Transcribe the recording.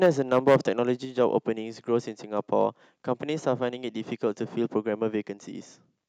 as the number of technology job openings grows in Singapore companies are finding it difficult to fill programmer vacancies